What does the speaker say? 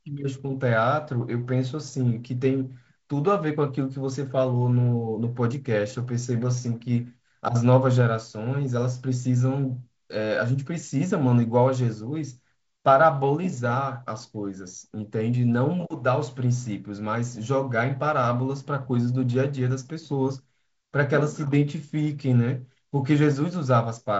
mesmo com teatro, eu penso assim, que tem tudo a ver com aquilo que você falou no, no podcast. Eu percebo assim que as novas gerações, elas precisam, é, a gente precisa, mano, igual a Jesus, parabolizar as coisas, entende? Não mudar os princípios, mas jogar em parábolas para coisas do dia a dia das pessoas, para que elas se identifiquem, né? Porque Jesus usava as